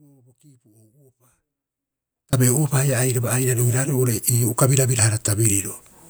tabeo'uropa haia airaba airari oiraarei oo ii uka birabirahara tabiriro.